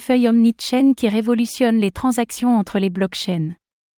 Omnichain qui révolutionne les transactions entre les blockchains.